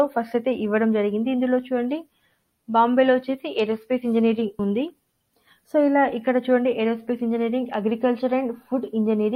first అయితే ఇవ్వడం జరిగింది ఇందులో చూడండి బాంబేలో వచ్చేసి ఏరోస్పేస్ ఇంజనీరింగ్ ఉంది సో ఇలా ఇక్కడ చూడండి aerospace engineering agriculture and food engineering